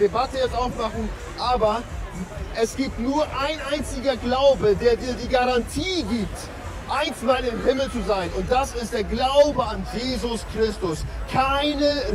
Debatte jetzt aufmachen, aber es gibt nur ein einziger Glaube, der dir die Garantie gibt, einstmal im Himmel zu sein. Und das ist der Glaube an Jesus Christus. Keine